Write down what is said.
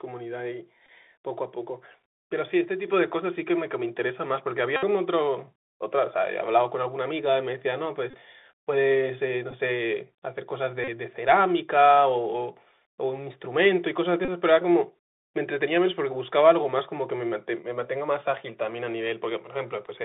comunidad y poco a poco. Pero sí, este tipo de cosas sí que me, que me interesa más, porque había como otro, otra, o sea, he hablado con alguna amiga y me decía, no, pues puedes, eh, no sé, hacer cosas de, de cerámica o, o- o un instrumento y cosas de esas, pero era como, me entretenía menos porque buscaba algo más como que me, mate- me mantenga más ágil también a nivel, porque por ejemplo, pues